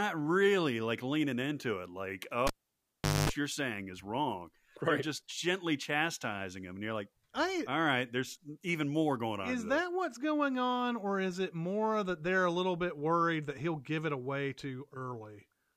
not really like leaning into it like oh you're saying is wrong right. they're just gently chastising them and you're like I, all right there's even more going on is that what's going on or is it more that they're a little bit worried that he'll give it away too early